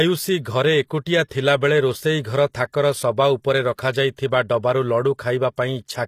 ଆୟୁସୀ ଘରେ ଏକୁଟିଆ ଥିଲାବେଳେ ରୋଷେଇ ଘର ଥାକର ସବା ଉପରେ ରଖାଯାଇଥିବା ଡବାରୁ ଲଡ଼ୁ ଖାଇବା ପାଇଁ ଇଚ୍ଛାକଲା